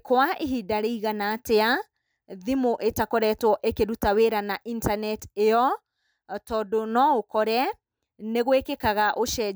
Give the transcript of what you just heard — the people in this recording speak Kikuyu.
kwa ihinda rĩigana atĩa thimũ ĩtakoretwo ĩkĩruta wĩra na internet ĩyo, tondũ no ũkore nĩgwĩkĩkaga ũcenjia